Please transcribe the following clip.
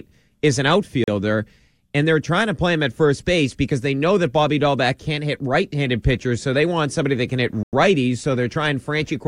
is an outfielder, and they're trying to play him at first base because they know that Bobby Dalbec can't hit right-handed pitchers, so they want somebody that can hit righties. So they're trying Franchy